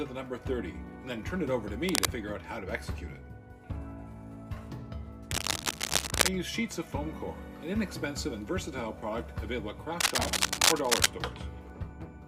the number 30 and then turned it over to me to figure out how to execute it. I use sheets of foam core, an inexpensive and versatile product available at craft shops or dollar stores.